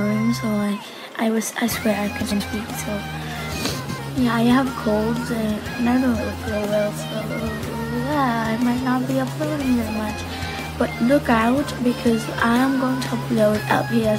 room so like I was I swear I couldn't speak so yeah, I have colds and, I don't really feel well, so yeah, I might not be uploading that much. But look out because I am going to upload LPS